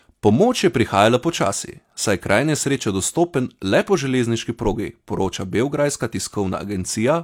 Pomoč je prihajala počasi, saj je kraj nesreče dostopen le po železniški progi, poroča beograjska tiskovna agencija